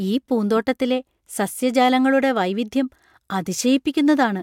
ഈ പൂന്തോട്ടത്തിലെ സസ്യജാലങ്ങളുടെ വൈവിധ്യം അതിശയിപ്പിക്കുന്നതാണ്.